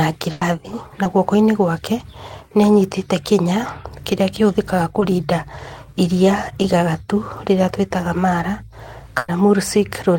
na ngirathi na guoko-inĩ gwake nĩ anyitĩte kĩnya kĩrĩa kĩhũthĩkaga kũrinda iriia igagatu rĩrĩa twĩtaga mara, kana mursik